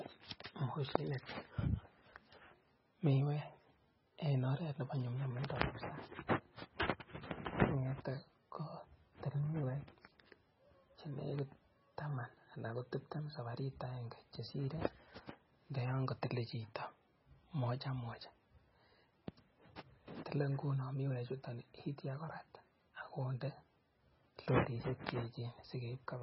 moshinit miwek en oret nepo nyumnyumindo kabsa ng'ete kotil miwek chenekit taman ana ko tiptem saparit akenge chesire ndo yon kotile chito mojamoja, kitile nguno miwechuto yeityo korat akonde lorrisiek cheechen sikeip